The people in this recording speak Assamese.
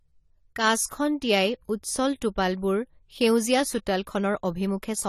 কাঁচখন তিয়াই উচ্ছল টোপালবোৰ সেউজীয়া চোতালখনৰ অভিমুখে